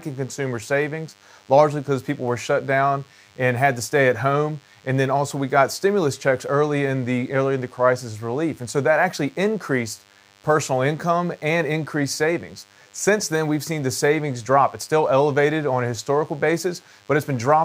in consumer savings, largely because people were shut down and had to stay at home, and then also we got stimulus checks early in the early in the crisis relief, and so that actually increased personal income and increased savings. Since then, we've seen the savings drop. It's still elevated on a historical basis, but it's been dropping